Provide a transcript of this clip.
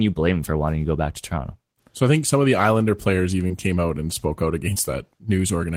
you blame him for wanting to go back to Toronto? So I think some of the Islander players even came out and spoke out against that news